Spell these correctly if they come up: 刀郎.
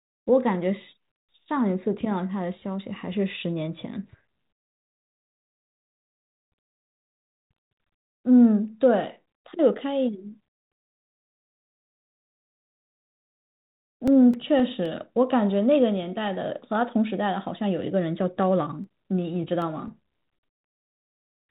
我感觉是上一次听到他的消息还是十年前。嗯，对，他有开演，嗯，确实，我感觉那个年代的和他同时代的，好像有一个人叫刀郎，你你知道吗？